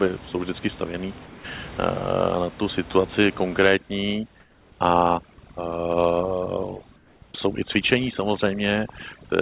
jsou vždycky stavěný eh, na tu situaci konkrétní a eh, jsou i cvičení samozřejmě, které se